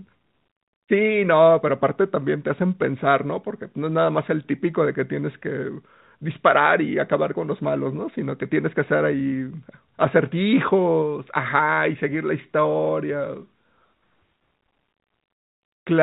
Sí, no, pero aparte también te hacen pensar, ¿no? Porque no es nada más el típico de que tienes que disparar y acabar con los malos, ¿no? Sino que tienes que hacer ahí acertijos, ajá, y seguir la historia.